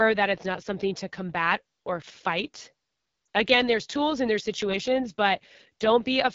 that it's not something to combat or fight. Again, there's tools and there's situations, but don't be